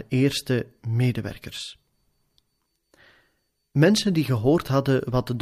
eerste medewerkers. Mensen die gehoord hadden wat de